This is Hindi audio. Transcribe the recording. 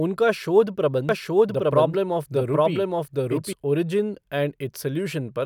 उनका शोध प्रबंध 'the problem of the rupee its origin and its solution' पर